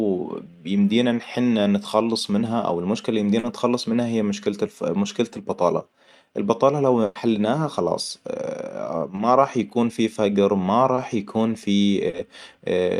لو بيمدينا ان حنا نتخلص منها او المشكلة اللي يمدينا نتخلص منها هي مشكلة مشكلة البطالة. البطالة لو حليناها خلاص ما راح يكون في فقر ما راح يكون في